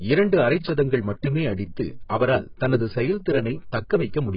இரண்டு அரைசதங்கள் மட்டுமே அடித்து, அவரால் தனது செயல்திறனை தக்க வைக்க